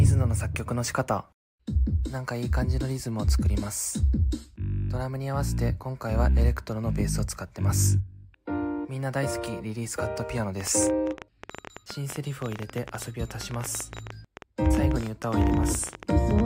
ズノの作曲の仕方なんかいい感じのリズムを作りますドラムに合わせて今回はエレクトロのベースを使ってますみんな大好きリリースカットピアノです新セリフを入れて遊びを足します最後に歌を入れます